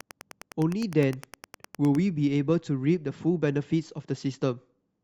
only then will we be able to reap the full benefits of the system